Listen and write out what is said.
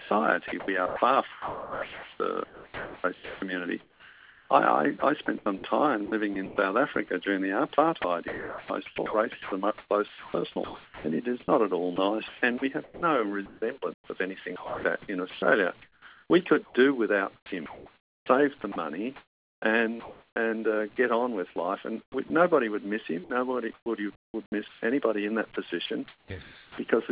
society, we are far from a racist uh, a racist community. I, I, I, spent some time living in South Africa during the apartheid era. I saw racism up close and personal, yeah. and it is not at all nice. And we have no resemblance of anything like that in Australia we could do without Tim, save the money, and and uh, get on with life. And we, nobody would miss him. Nobody would you, would miss anybody in that position. Yes, because